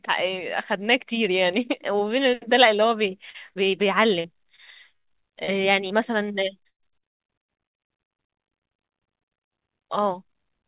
اخدناه كتير يعني وبين الدلع اللي هو بي... بي... بيعلم آه، يعني مثلا اه